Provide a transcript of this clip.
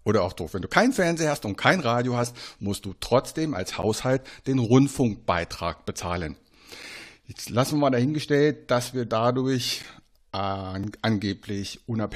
oder auch doof, wenn du kein Fernseher hast und kein Radio hast, musst du trotzdem als Haushalt den Rundfunkbeitrag bezahlen. Jetzt lassen wir mal dahingestellt, dass wir dadurch an, angeblich